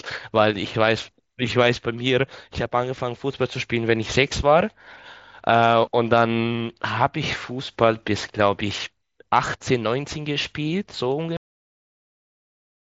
Weil ich weiß, ich weiß bei mir, ich habe angefangen Fußball zu spielen, wenn ich sechs war. Äh, und dann habe ich Fußball bis, glaube ich, 18, 19 gespielt, so ungefähr.